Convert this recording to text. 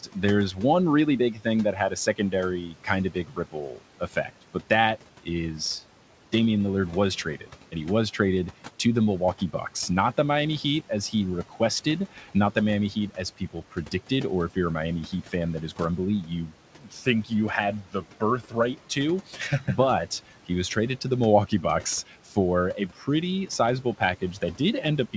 There's one really big thing that had a secondary kind of big ripple effect, but that is Damian Lillard was traded, and he was traded to the Milwaukee Bucks, not the Miami Heat as he requested, not the Miami Heat as people predicted, or if you're a Miami Heat fan that is grumbly, you think you had the birthright to, but he was traded to the Milwaukee Bucks for a pretty sizable package that did end up